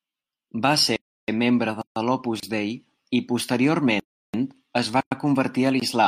Va ser membre de l'Opus Dei i posteriorment es va convertir a l'islam.